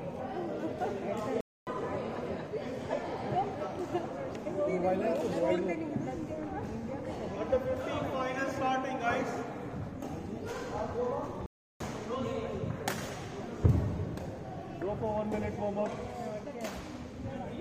final starting guys. Go for one minute warm up.